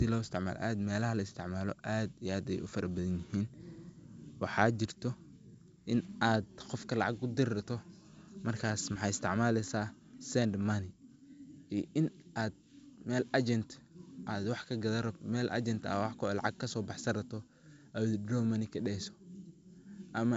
loo istacmaalo aad meelaha la istacmaalo aad ii aad ayaay u farabadanyihin. Waxaa jirto in ad qofka lacag u dir rabto, markas maxaa istacmaalaysaa send money ii in ad meel agent ad wax ka gadan rabto, meel agent ad lacag ka soo baxsan rabto oo withdraw money ka dhahayso, ama